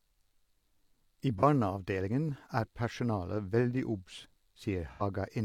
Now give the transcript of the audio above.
I barneavdelingen er personalet veldig obs, sier Haga